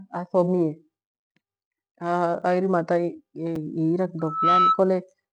uthomie aiarima hataishira kindo frani kole